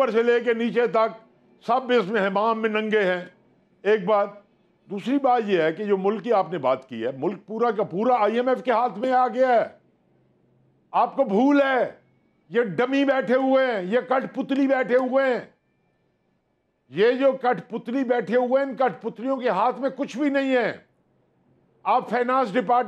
سے لے کے نیچے تک سب اس میں حمام میں ننگے ہیں ایک بات دوسری بات یہ ہے کہ جو ملک کی آپ نے بات کی ہے ملک پورا کا پورا آئی ایم ایف کے ہاتھ میں آ گیا ہے آپ کو بھول ہے یہ ڈمی بیٹھے ہوئے ہیں یہ کٹ پتلی بیٹھے ہوئے ہیں یہ جو کٹ پتلی بیٹھے ہوئے ہیں ان کٹ پتلیوں کے ہاتھ میں کچھ بھی نہیں ہے آپ فائنانس ڈپارٹمنٹ